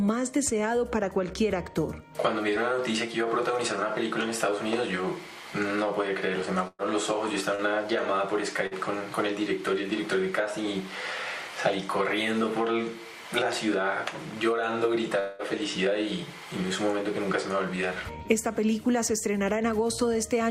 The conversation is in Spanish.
más deseado para cualquier actor. Cuando me dieron la noticia que iba a protagonizar una película en Estados Unidos, yo no podía creerlo, se me aguaron los ojos. Yo estaba en una llamada por Skype con, el director y el director de casi y salí corriendo por la ciudad, llorando, gritando felicidad y, y, es un momento que nunca se me va a olvidar. Esta película se estrenará en agosto de este año